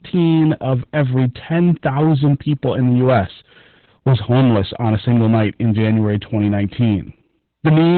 17 of every 10,000 people in the U.S. was homeless on a single night in January 2019. The need